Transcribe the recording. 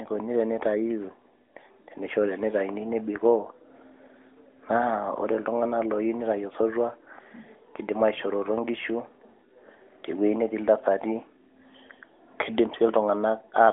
enikoni tenintayuyu , teniko ,tenitayuni nebikoo, naa ore iltunganak loyieu nitayu osotua , kidim aishoroto nkishu , tewuei netii iltasati , kidim sii iltunganak